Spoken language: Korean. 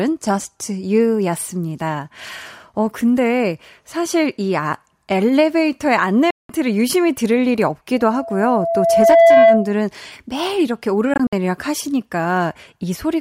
Just You 였습니다. 어, 근데 사실 이 아, 엘리베이터의 안내 멘트를 유심히 들을 일이 없기도 하고요. 또 제작진분들은 매일 이렇게 오르락내리락 하시니까 이 소리가